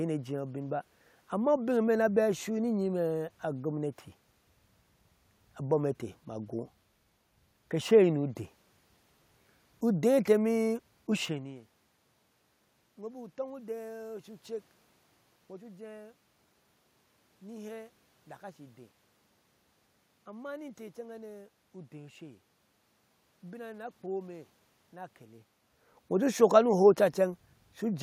keshine ejee ubinba amma ubinye eime shin in bema ashui ni inyime agomnati ete abonete ma agoo ke sheyir ni ude udee eteme usheniye iŋo bik utɔŋ ode shucek, iŋo shu ujee ko mi hee adaka ashi idee, amma ni inte meeghane udee usheye ubinanei ukpome ni akele iŋo shu shokka ni ihɔca shu